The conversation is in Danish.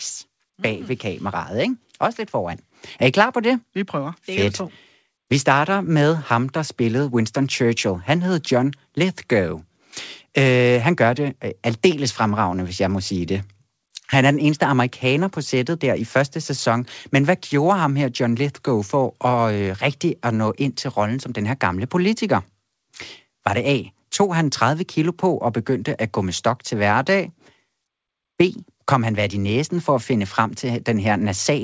bag mm. ved kameraet, ikke? Også lidt foran. Er I klar på det? Vi prøver. Det Fedt. Vi starter med ham, der spillede Winston Churchill. Han hed John Lithgow. Øh, han gør det øh, aldeles fremragende, hvis jeg må sige det. Han er den eneste amerikaner på sættet der i første sæson, men hvad gjorde ham her, John Lithgow, for at øh, rigtig at nå ind til rollen som den her gamle politiker? Var det A tog han 30 kilo på og begyndte at gå med stok til hverdag. B. Kom han værd i næsen for at finde frem til den her nasale